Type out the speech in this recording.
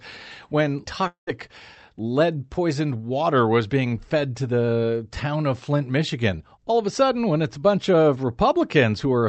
when toxic lead poisoned water was being fed to the town of Flint, Michigan. All of a sudden, when it's a bunch of Republicans who are